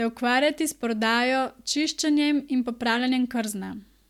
Se ukvarjati s prodajo, čiščenjem in popravljanjem krzna.